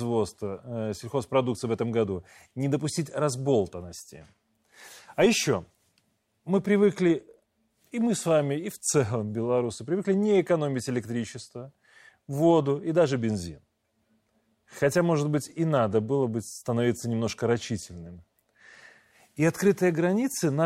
производства э, сельхозпродукции в этом году, не допустить разболтанности. А еще мы привыкли, и мы с вами, и в целом белорусы, привыкли не экономить электричество, воду и даже бензин. Хотя, может быть, и надо было бы становиться немножко рачительным. И открытые границы